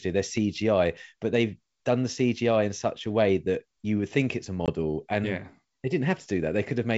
they're CGI, but they've done the CGI in such a way that you would think it's a model, and yeah they didn't have to do that. They could have made